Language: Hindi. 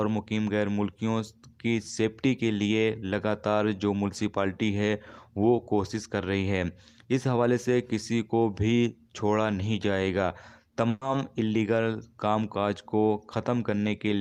और मुकीम गैर मुल्कियों की सेफ्टी के लिए लगातार जो म्यूनसिपाल्टी है वो कोशिश कर रही है इस हवाले से किसी को भी छोड़ा नहीं जाएगा तमाम इलीगल कामकाज को ख़त्म करने के